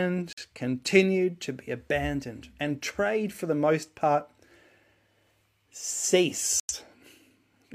land continued to be abandoned, and trade, for the most part, ceased.